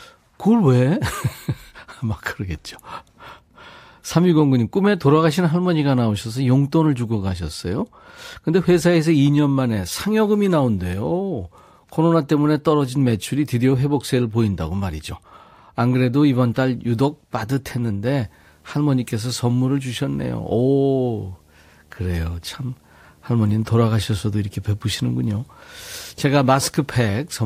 그걸 왜? 막 그러겠죠. 3209님, 꿈에 돌아가신 할머니가 나오셔서 용돈을 주고 가셨어요. 근데 회사에서 2년 만에 상여금이 나온대요. 코로나 때문에 떨어진 매출이 드디어 회복세를 보인다고 말이죠. 안 그래도 이번 달 유독 빠듯했는데 할머니께서 선물을 주셨네요. 오, 그래요. 참. 할머니는 돌아가셔서도 이렇게 베푸시는군요. 제가 마스크팩